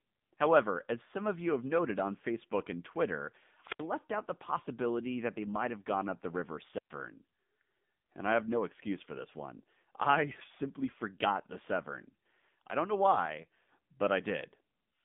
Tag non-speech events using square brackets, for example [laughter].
However, as some of you have noted on Facebook and Twitter, left out the possibility that they might have gone up the River Severn. And I have no excuse for this one. I [laughs] simply forgot the Severn. I don't know why, but I did.